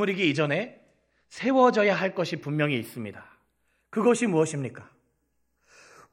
건물이기 이전에 세워져야 할 것이 분명히 있습니다. 그것이 무엇입니까?